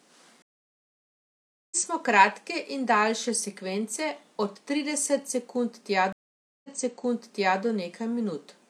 smo kratke in daljše sekvence, od trideset sekund tja do nekaj minut.